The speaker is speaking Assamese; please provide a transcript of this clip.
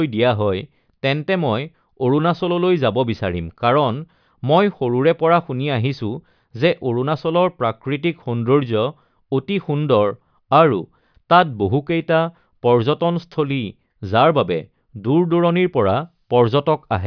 দিয়া হয় তেন্তে মই অৰুণাচললৈ যাব বিচাৰিম কাৰণ মই সৰুৰে পৰা শুনি আহিছোঁ যে অৰুণাচলৰ প্ৰাকৃতিক সৌন্দৰ্য অতি সুন্দৰ আৰু তাৰ বহুকেইটা পৰ্যটনস্থলী যাৰ বাবে দূৰ-দূৰণিৰ পৰা পৰ্যটক